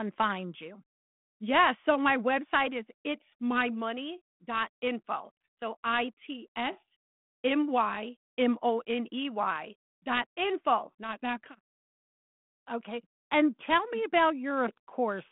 find you? Yeah, so my website is itsmymoney.info. So I T S M Y M O N E Y dot info, not dot com. Okay. And tell mm. me about your course